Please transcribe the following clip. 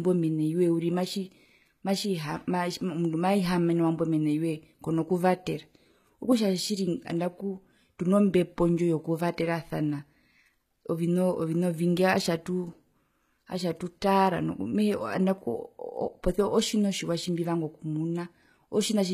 mbo mene yoye uriri matji matji haamwa omundu maihamenwa mbo mene yoye kona kuvatera okutja tjiri andaku tuno mbepo ndjo yokuvaterasana ovinoo ovina ovingi atja tuu atja tutaara mehee andaku otji posia otjina otjiwa tjimbivanga okumuna otjina